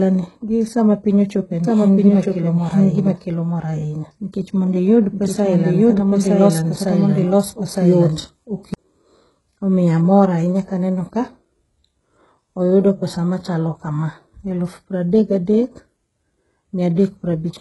ni, gi sama piny ochope ni en gima kelo mor ahinya. Nikech mondo iyudo pesa aila ni, kata mondo ilos pesa aila ni okyot. Omiyo amor ahinya kaneno ka oyudo pesa machalo kama, elufu piero adek gi adek, mia adek piero abich.